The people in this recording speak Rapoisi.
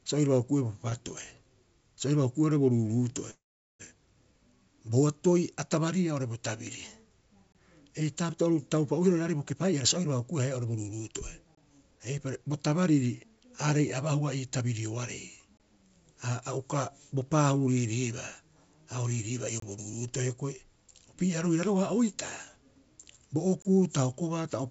sa oiraba huku'ue bo papato'e. Sa oiraba huku'ue oo'ore bo ruuruuto'e. Bo atoi a tabariia oo'ore bo tabiri, heetaapita oru taupa'uihara oiraarei bo kepai'ara, sa oiraba huku'ue haia oo'ore bo ruuruuto'e. Eipere, bo tabariri aarei abahua ii tabirioarei, ha a uka bo paahuu riiriiba a o riiriibaa ii'oo bo ruuruuto'e. Hioko'i opii'a roga'a roira oitaa. Bo okuu ta hokobaa ta